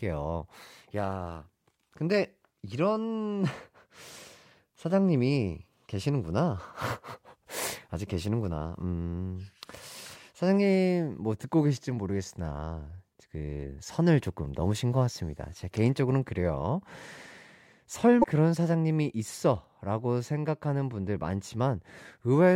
야, 근데 이런 사장님이 계시는구나. 아직 계시는구나. 음. 사장님 뭐 듣고 계실지 모르겠으나 그 선을 조금 넘으신 것 같습니다. 제 개인적으로는 그래요. 설마 그런 사장님이 있어 라고 생각하는 분들 많지만 의외로